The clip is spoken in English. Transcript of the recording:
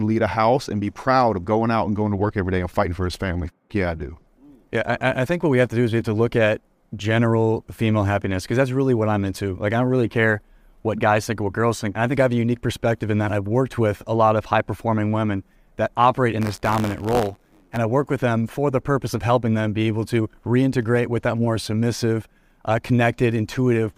lead a house and be proud of going out and going to work every day and fighting for his family. Yeah, I do. Yeah, I, I think what we have to do is we have to look at general female happiness because that's really what I'm into. Like, I don't really care what guys think, what girls think. And I think I have a unique perspective in that I've worked with a lot of high performing women that operate in this dominant role. And I work with them for the purpose of helping them be able to reintegrate with that more submissive, uh, connected, intuitive